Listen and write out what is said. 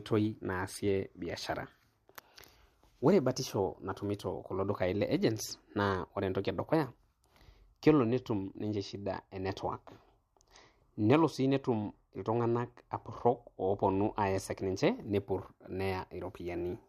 oitoi naasie biashara. Ore batisho natumito kulo dukai le agents ,na ore entoki edukuya, ketumito ninche shida enetwak. Elo si netum iltung'anak apurrok, oponu aesek ninche nepur neya iropiyiani.